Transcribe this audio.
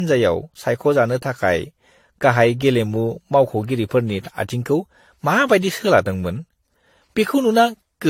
हान्जायाव सायख'जानो थाखाय गाहाय गेलेमु मावख'गिरिफोरनि आथिंखौ माबायदि सोलादोंमोन, बिखौ नुना